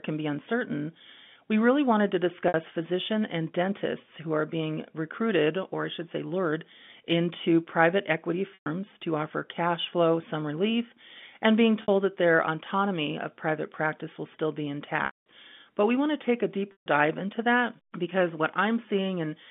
can be uncertain, we really wanted to discuss physician and dentists who are being recruited, or I should say lured, into private equity firms to offer cash flow some relief and being told that their autonomy of private practice will still be intact. But we want to take a deeper dive into that because what I'm seeing and